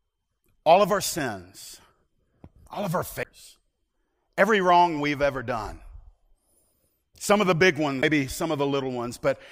All of our sins, all of our failures, every wrong we've ever done, some of the big ones, maybe some of the little ones, but